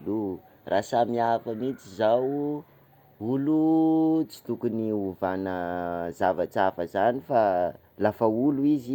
io, raha samihafa mihintsy zao, olo tsy tokony hovana zavatr'hafa zany fa la fa olo izy